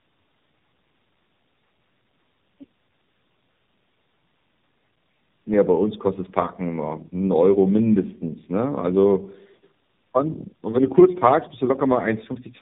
Ja, bei uns kostet das Parken immer einen Euro mindestens. Ne? Also, und wenn du kurz parkst, bist du locker mal eins Komma fünfzig zwei